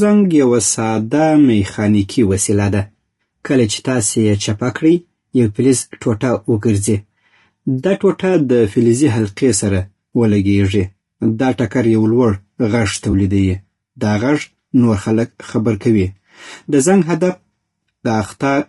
زنګ یو ساده میخانیکي وسیله ده. کله چې تاسې یې چپه کړئ، یو فلز ټوټه وګرځي. دا ټوټه د فلزي حلقې سره ولګېږي. دا ټکر یو لوړ غږ تولیدوي. دا غږ نور خلک خبر کوي. د زنګ هدف د اخطار